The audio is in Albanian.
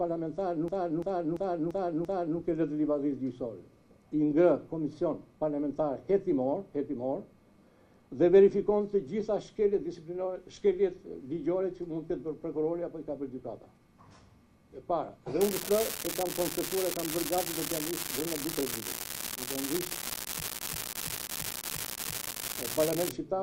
Parlamentar nuk e dhe të libadhiz I ngë Komision Parlamentar hetimor, hetimor, dhe verifikon të gjitha shkeljet disiplinore, shkeljet ligjore që mund të të prekurori apo i ka përgjitata. E para, dhe unë të e kam konceptuar, e kam bërgati do të janë njësë brënda 2-3 ditësh. Do të janë njësë parlament shqiptar